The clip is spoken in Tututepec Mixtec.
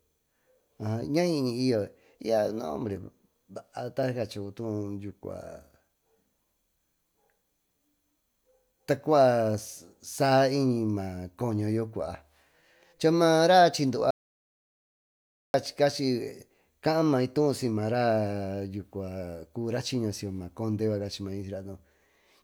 baa taacua sayñi maa coñoyo cua chamara chiño uva cachi caamay tousiy maaraá cuvi mara chiño ma conde yucua cachimay